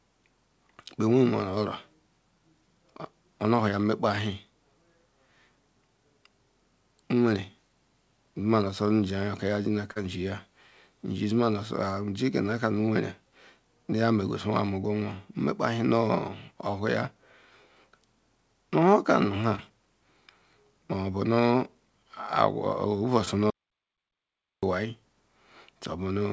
bea nwe nwo nu oro onuwhuja nmekpe chie nwere zimanosor nzie aya nwzienu aka nzia nzie zirakanu nwere yamegwu suawiya wegwu nwo nmekpe hie nowkoya nwokazia mopanu ovu osornu buiwai